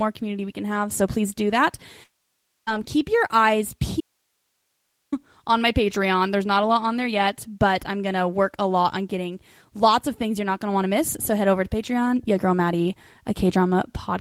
more community we can have. So please do that. um, keep your eyes peeled on my Patreon. There's not a lot on there yet, but I'm going to work a lot on getting lots of things you're not going to want to miss. So head over to Patreon, Ya Girl Maddie, a K drama